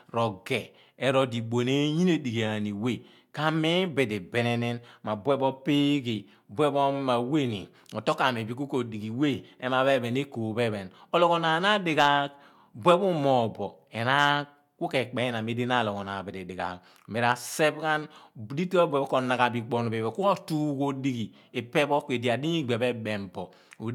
rogeh, rerol di ibueneen nyina edighiani weh. Kamiin bidi mo abue pho peeghe or mumorna weh ni, otu ko amibin kuko dighi weh. Ema pho eephin or ekool pho eephen. Ologhonaan adighaagh bue pho umoogh bo enaan ku kepe ina mem lo̱ na alogho naan bidi dighaagh mira seph ghan dita pho abuphe ko na ghan bo ikponu phi phen pho kuotuugh odighi ipe pho adiyaar igbia pho ebeem bo.